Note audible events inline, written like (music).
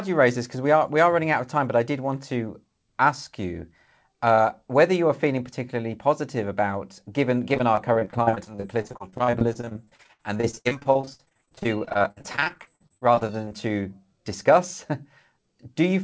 you raised this because we are we are running out of time, but I did want to ask you uh, whether you are feeling particularly positive about given given our current climate and the political tribalism and this impulse to uh, attack rather than to discuss. (laughs) Do you